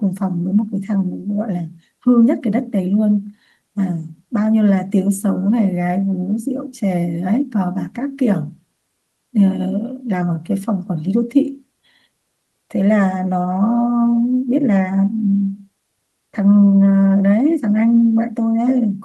cùng phòng với một cái thằng gọi là hư nhất cái đất đấy luôn à, bao nhiêu là tiếng xấu này gái gú rượu chè đấy cờ bạc các kiểu Ờ, làm ở cái phòng quản lý đô thị thế là nó biết là thằng ờ, đấy thằng anh bạn tôi ấy